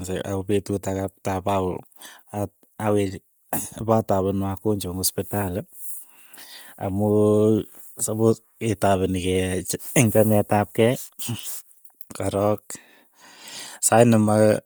ako petut ake tap awe mot awe patapen wagonjwa eng' ospitali amu sapos ketapeni kee eng' chamet ap kei, korok sait nema